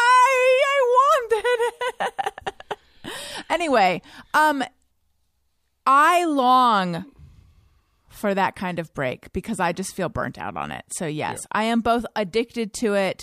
Anyway, um, I long for that kind of break because I just feel burnt out on it. So yes, yeah. I am both addicted to it